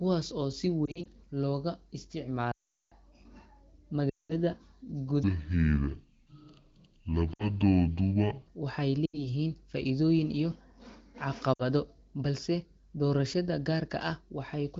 kuwaas oo si weyn looga isticmaala magaalada gudaheeda. Labadooduba waxay leeyihiin faa’iidooyin iyo caqabado, balse doorashada gaarka ah waxay ku